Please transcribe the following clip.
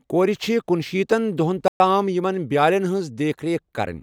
کوٗرِ چھِ کنُشیٕتن دۄہَن تام یِمَن بیالن ہنٛز دیکھ ریکھ کران۔